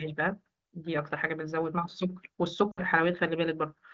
عيش بقى دي اكتر حاجه بتزود مع السكر والسكر حلويات خلي بالك برضه